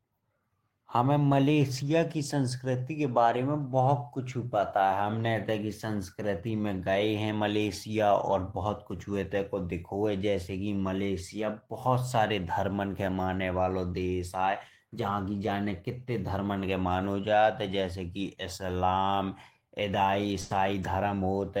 हमे मलेशिया की संस्कृति के बारे में बहुत कछु पता है हम मलेशिया गए हैं। और इत्ते को बहुत कछु पता है। यहाँ जाने कित्ते धर्मन के मानो जात है जैसे कि इस्लाम इसाई धर्म।